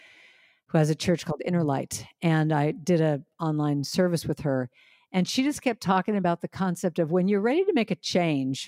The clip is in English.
who has a church called Inner Light. And I did an online service with her. And she just kept talking about the concept of when you're ready to make a change,